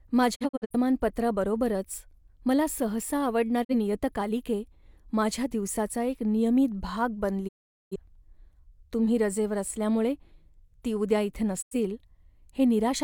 माझ्या वर्तमानपत्राबरोबरच मला सहसा आवडणारी नियतकालिके माझ्या दिवसाचा एक नियमित भाग बनली तुम्ही रजेवर असल्यामुळे ती उद्या इथे नसतील हे निराशाजनक